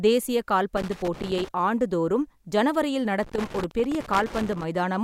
தேசிய கால்பந்து போட்டியை ஆண்டுதோறும் ஜனவரியில் நடத்தும் ஒரு பெரிய கால்பந்து மைதானமும்